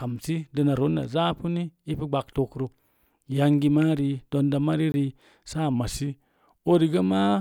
kamsi dəna roon na zaapuni ipu ɓagtokro, yangi mari, dondamari ri saa masi urigə ma